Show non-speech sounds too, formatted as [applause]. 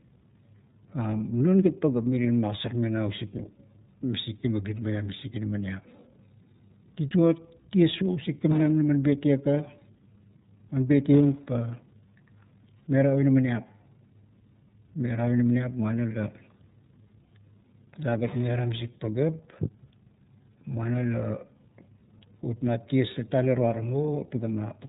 a non gat pagap mirie man magasarmeng na usik, misik kimabip maim misik inamaniap. Tituot, ties o usik [noise] kimanam laman betieng ka, man [noise] betieng pa, merau inamaniap, merau inamaniap muana la, talagat miaram misik pagap, muana la utmat ties lata la tuarama, tugama